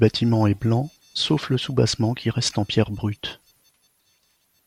bâtiment est blanc, sauf le soubassement qui reste en pierre brute.